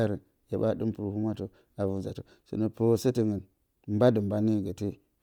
ɗarǝn. Hye ɓa ɗɨm pɨr humwatǝ a vor nzatǝ. sɨnǝ pǝrǝsǝtɨngɨn mba-dɨ-mba ne gǝte,